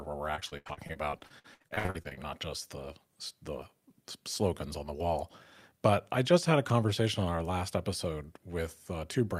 where we're actually talking about everything, not just the the slogans on the wall. But I just had a conversation on our last episode with uh, two